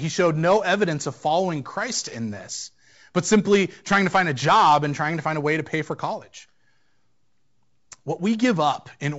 he showed no evidence of following Christ in this but simply trying to find a job and trying to find a way to pay for college. What we give up in